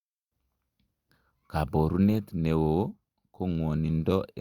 Kaboruneet neoo ko ng'wonindo